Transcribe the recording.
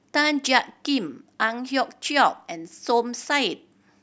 Tan Jiak Kim Ang Hiong Chiok and Som Said